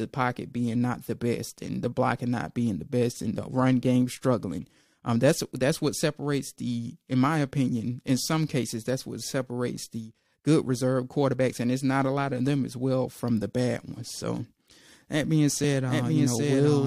the pocket being not the best and the blocking not being the best and the run game struggling. Um, that's that's what separates the, in my opinion, in some cases, that's what separates the good reserve quarterbacks, and it's not a lot of them as well from the bad ones. So. That being said, uh, you know, Wells